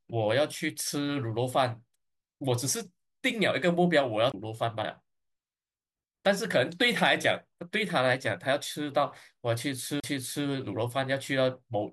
我要去吃卤肉饭，我只是定了一个目标，我要卤肉饭罢了。但是可能对他来讲，对他来讲，他要吃到我要去吃卤肉饭，要去到某